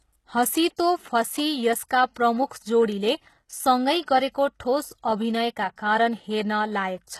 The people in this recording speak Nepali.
हसीं तो फसीं यसका प्रमुख जोडीले सँगै गरेको ठोस अभिनयका कारण हेर्न लायक